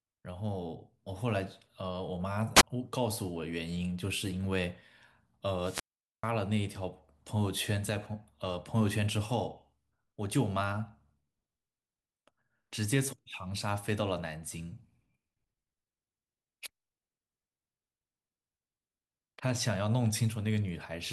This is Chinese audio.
然后我后来呃我妈我告诉我原因，就是因为呃了那一条朋友圈在朋呃朋友圈之后，我舅妈直接从长沙飞到了南京，她想要弄清楚那个女孩是